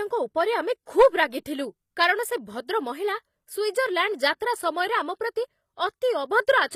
ଉପରେ ଆମେ ଖୁବ୍ ରାଗିଥିଲୁ କାରଣ ସେ ଭଦ୍ରମହିଳା ସ୍ୱିଜରଲ୍ୟାଣ୍ଡ ଯାତ୍ରା ସମୟରେ ଆମ ପ୍ରତି ଅତି ଅଭଦ୍ର